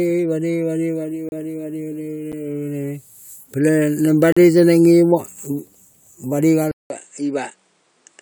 banoi, banoi, banoi, banoi, banoi, banoi, banoi, banoi peleng neng banoi teneng ngemoa. Banoi galmoa ima-a-